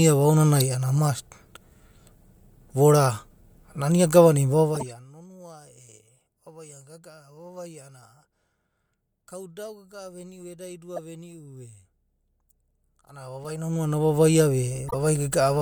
kaunaiva a’anana vast vora nana ia gava na vavaivaia a’anana nonoa e, vana vaia a’anana gaga’a, vava vaia a’anana kauda eda idua veniu, a’anana vavai nonoa avavai ava e, vaivai gaga’a